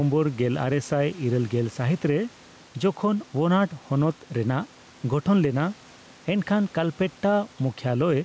November ᱜᱮᱞ ᱟᱨᱮᱥᱟᱭ ᱤᱨᱟᱹᱞᱜᱮᱞ ᱥᱟᱹᱦᱤᱛ ᱨᱮ ᱡᱚᱠᱷᱚᱱ ᱚᱣᱟᱱᱟᱰ ᱦᱚᱱᱚᱛ ᱨᱮᱱᱟᱜ ᱜᱚᱴᱷᱚᱱ ᱞᱮᱱᱟ, ᱮᱱᱠᱷᱟᱱ ᱠᱟᱞᱯᱮᱴᱴᱟ ᱢᱩᱠᱷᱭᱟᱞᱚᱭ